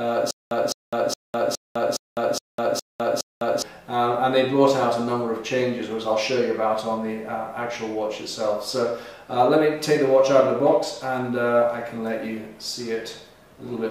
uh, the Uh, and they brought out a number of changes, which I'll show you about on the uh, actual watch itself. So let me take the watch out of the box and I can let you see it a little bit